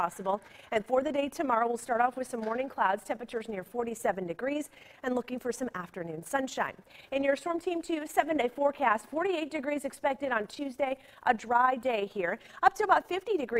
possible. And for the day tomorrow, we'll start off with some morning clouds, temperatures near 47 degrees, and looking for some afternoon sunshine. In your Storm Team 2 seven day forecast, 48 degrees expected on Tuesday, a dry day here, up to about 50 degrees